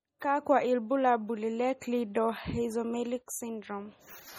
kakwa ibulaul hi Cleidorhizomelic syndrome.